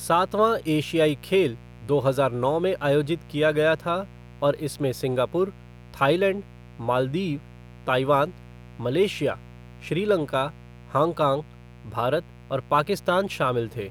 सातवां एशियाई खेल दो हजार नौ में आयोजित किया गया था और इसमें Singapore, Thailand, Maldives, Taiwan, Malaysia, Sri Lanka, Hong Kong, Bharat और पाकिस्तान शामिल थे।